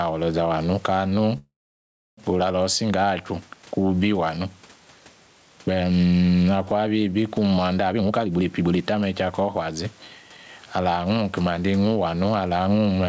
aworiogo’ wa nu kanu’ orala wusingo'achu kun be wa nu. Kpeem kuabibi mande abi inqwu kali gbolepa gboleta me'kiye koufazi kaliwa angwunme lua